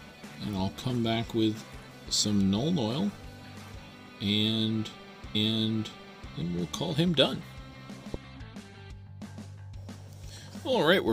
and I'll come back with some Nuln Oil and then we'll call him done. Alright, we're